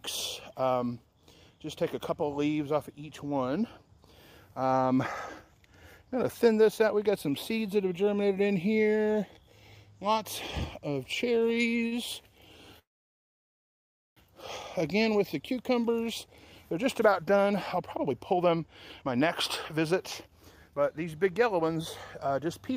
weeks. Um, just take a couple leaves off of each one. Um, I'm going to thin this out. we got some seeds that have germinated in here lots of cherries. Again, with the cucumbers, they're just about done. I'll probably pull them my next visit. But these big yellow ones, uh, just peel